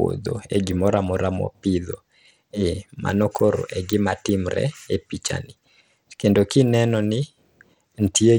opuodho e gimoramora mopidho, mano koro e gima timre e picha ni . Kendo kineno ni ntie